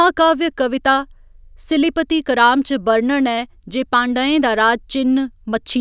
महाकाव्य कविता सिलिपतिकराम च बर्णन ऐ जे पाँड्यें दा राज चि'न्न मच्छी